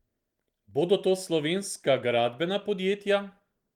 Bodo to slovenska gradbena podjetja?